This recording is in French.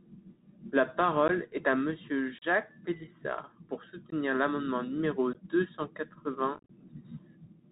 La parole est à Monsieur Jacques Pélissard, pour soutenir l’amendement numéro deux cent quatre-vingt-dix.